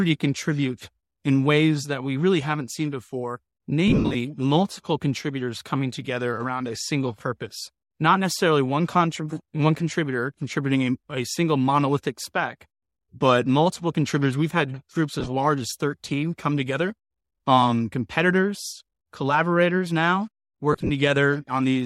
to contribute in ways that we really haven't seen before, namely multiple contributors coming together around a single purpose. Not necessarily one, contrib- one contributor contributing a, a single monolithic spec, but multiple contributors. We've had groups as large as 13 come together, um, competitors, collaborators now working together on these